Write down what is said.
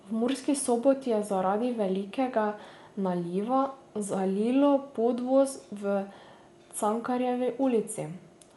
V Murski Soboti je zaradi velikega naliva, zalilo podvoz v Cankarjevi ulici.